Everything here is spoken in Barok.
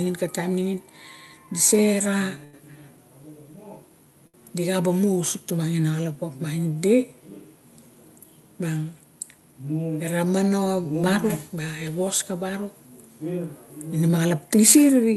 ningin ka tain ningin di sa er a dixa ba mu ausup tumangin ara xalap opa ide erama barok ma wos ka barok ine ma xalap tixisaxet